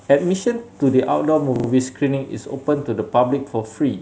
admission to the outdoor movie screening is open to the public for free